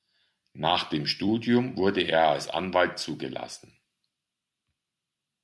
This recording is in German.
Nach dem Studium wurde er als Anwalt zugelassen.